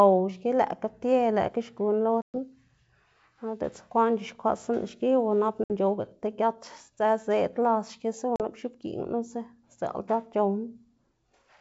xki lëꞌkga ptie lëꞌkga xguná lo knu, o diꞌltsa ukwaꞌn c̲h̲ixkwaꞌsaná xki o nap lëꞌná c̲h̲owga ti giat sdzë zëd las xkisa o nup x̱oꞌbgiꞌn gunusa sdzaꞌl giat c̲h̲owná.